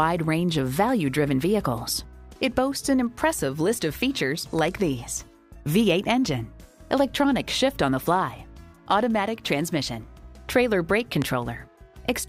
wide range of value-driven vehicles. It boasts an impressive list of features like these. V8 engine, electronic shift on the fly, automatic transmission, trailer brake controller,